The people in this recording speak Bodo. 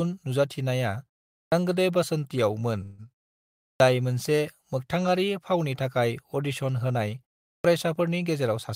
नुजाथिनाया रंग दे बसंती आव मोन, जाय मोनसे मोखथाङारि फावनि थाखाय अदिसन होनाय फरायसाफोरनि गेजेराव